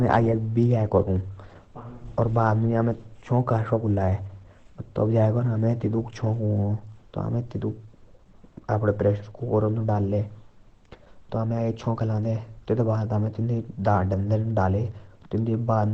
अघ्याग भीग्ये करु । तब अमें छनका लांदे तब अमें तेतुक छनक साकु । अपदे प्रेसर कुकरन्द डालदे